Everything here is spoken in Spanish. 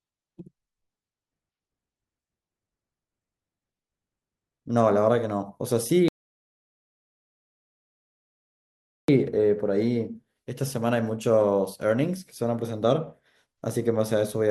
No, la verdad que no. O sea, sí, eh, por ahí esta semana hay muchos earnings que se van a presentar, así que en base a eso voy